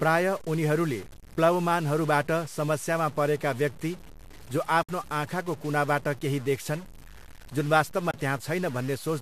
प्रायः उनीहरूले प्लवमानहरूबाट समस्यामा परेका व्यक्ति, जो आफ्नो आँखाको कुनाबाट केही देख्छन्, जुन वास्तवमा त्यहाँ छैन भन्ने